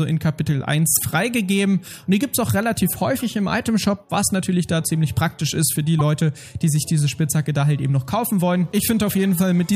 in Kapitel 1 freigegeben. Und die gibt es auch relativ häufig im Itemshop, was natürlich da ziemlich praktisch ist für die Leute, die sich diese Spitzhacke da halt eben noch kaufen wollen. Ich finde auf jeden Fall, mit